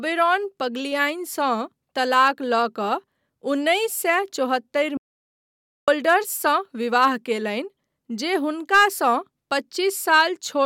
Oberon पग्लियाईसँ तलाक लऽ कऽ उन्नैस सए चौहत्तरि वोल्डर्ससँ विवाह कयलनि, जे हुनकासँ पच्चीस साल छोट